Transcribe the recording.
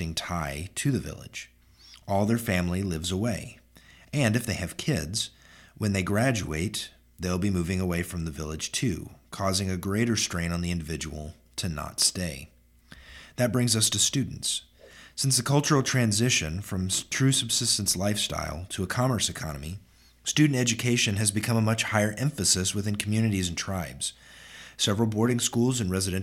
tie to the village. All their family lives away. And if they have kids, when they graduate, they'll be moving away from the village too, causing a greater strain on the individual to not stay. That brings us to students. Since the cultural transition from true subsistence lifestyle to a commerce economy, student education has become a much higher emphasis within communities and tribes. Several boarding schools and residential